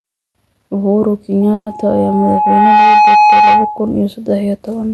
Uhuru Kenyatta ayaa madaxweyne lagu doortay laba kun iyo saddex iyo toban.